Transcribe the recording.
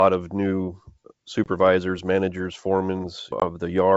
lot of new supervisors, managers, foremen of the yard,